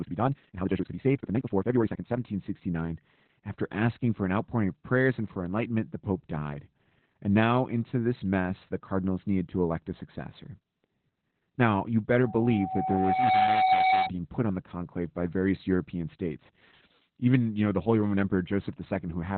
was to be done and how the Jesuits could be saved, but the night before, February second, seventeen 1769, after asking for an outpouring of prayers and for enlightenment, the Pope died. And now, into this mess, the cardinals needed to elect a successor. Now, you better believe that there was even more pressure being put on the conclave by various European states. Even, you know, the Holy Roman Emperor Joseph II, who